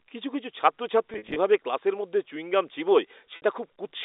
কিছু কিছু ছাত্রছাত্রী যেভাবে ক্লাসের মধ্যে চুইং গাম চিবোয় সেটা খুব কুৎসিত